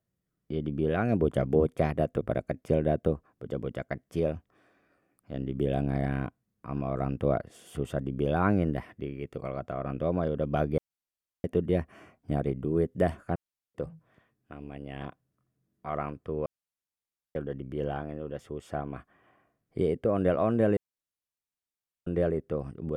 iya dibilangnya bocah-bocah dah tu pada kecil dah tuh bocah bocah kecil yang dibilangnya ama orang tua susah dibilangin dah di gitu kalau kata orang tua mah ya udah bagenin itu dia nyari duit dah kan gitu namanya orang tua kecil udah dibilangin udah susah mah itu ondel-ondel ondel-ondel itu buat